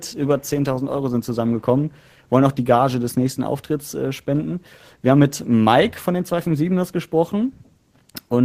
Über 10.000 Euro sind zusammengekommen. Wollen auch die Gage des nächsten Auftritts äh, spenden. Wir haben mit Mike von den 257ers gesprochen. Und